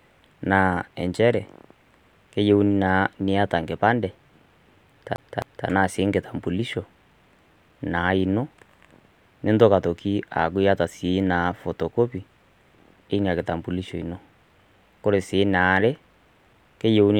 na nchere keyieuni niata enkipande nintoki aaku iata photocopy ina kitambulisho inobore si eniare keyieuni